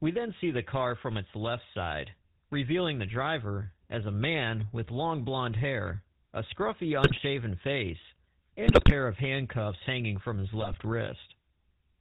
We then see the car from its left side, revealing the driver as a man with long blonde hair, a scruffy, unshaven face, and a pair of handcuffs hanging from his left wrist.